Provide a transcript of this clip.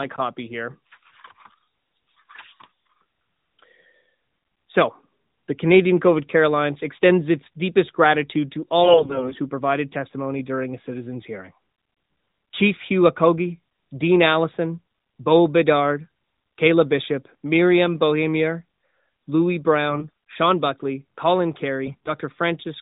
copy here. So the Canadian COVID Care Alliance extends its deepest gratitude to all those who provided testimony during a citizens' hearing. Chief Hugh Akagi, Dean Allison, Bo Bedard, Kayla Bishop, Miriam Bohemier, Louis Brown, Sean Buckley, Colin Carey, Dr. Francis